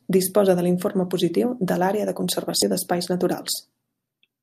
disposa de l'informe positiu de l'Àrea de Conservació d'Espais Naturals.